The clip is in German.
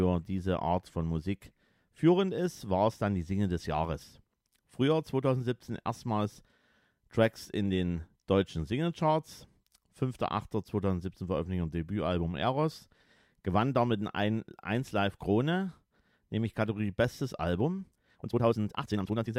für diese Art von Musik führend ist, war es dann die Single des Jahres. Frühjahr 2017 erstmals Tracks in den deutschen Singlecharts. 5.8.2017 Veröffentlichung Debütalbum Eros. Gewann damit ein 1 Live Krone, nämlich Kategorie Bestes Album. Und 2018 am 22.06.